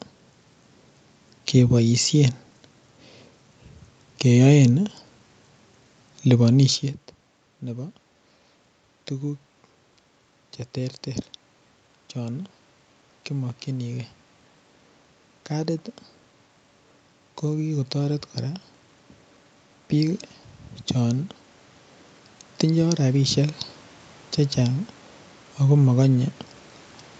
keboisien keyoen lipanisiet nebo tuguk Che terter chon ki mokyinigei kadit ko kotoret kora bik chon tindoi rabisiek Che Chang ako mokonye